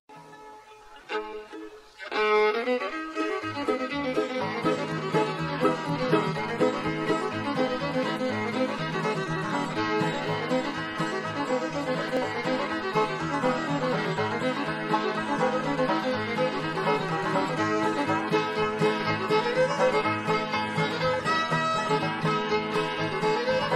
Thank you.